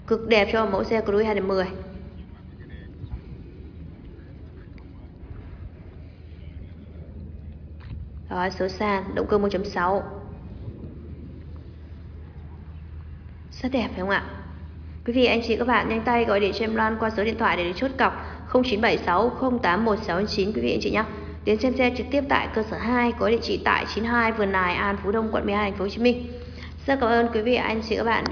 cực đẹp cho mẫu xe Cruze 210 đó số sàn động cơ 1.6 Rất đẹp phải không ạ? Quý vị, anh chị các bạn nhanh tay gọi điện cho em Loan qua số điện thoại để được chốt cọc 0976081699 quý vị anh chị nhé. Đến xem xe trực tiếp tại cơ sở 2 có địa chỉ tại 92 Vườn Nài, An Phú Đông, quận 12, thành phố Hồ Chí Minh. Rất cảm ơn quý vị, anh chị các bạn